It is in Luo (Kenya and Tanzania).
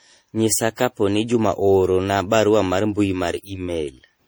nyisa kaponi jum aoorona barua mar mbui mar email